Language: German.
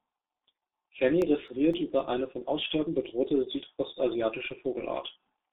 Fanny referiert über eine vom Aussterben bedrohte südostasiatische Vogelart.